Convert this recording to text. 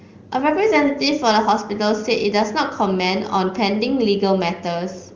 a representative for the hospital said it does not comment on pending legal matters